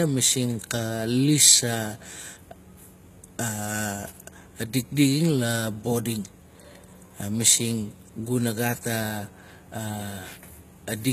masing ka lis a dikdixing la bodi. Masing guna gat a